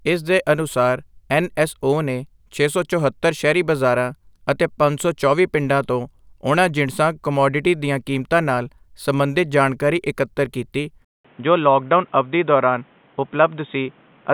ਇਸ ਦੇ ਅਨੁਸਾਰ ਐੱਨ ਐੱਸ ਓ ਨੇ ਛੇ ਸੌ ਚੁਹੌਤਰ ਸ਼ਹਿਰੀ ਬਾਜ਼ਾਰਾਂ ਅਤੇ ਪੰਜ ਸੌ ਚੌਵੀਂ ਪਿੰਡਾਂ ਤੋਂ ਉਨ੍ਹਾਂ ਜਿਣਸਾਂ ਕਮੌਡਿਟੀ ਦੀਆਂ ਕੀਮਤਾਂ ਨਾਲ ਸਬੰਧਿਤ ਜਾਣਕਾਰੀ ਇਕੱਤਰ ਕੀਤੀ, ਜੋ ਲੌਕਡਾਊਨ ਅਵਧੀ ਦੌਰਾਨ ਉਪਲਬਧ ਸੀ